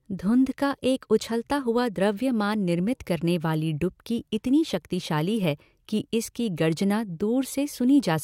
धुंध का एक उछलता हुआ द्रव्यमान निर्मित करने वाली डुबकी इतनी शक्तिशाली है कि इसकी गर्जना दूर से सुनी जा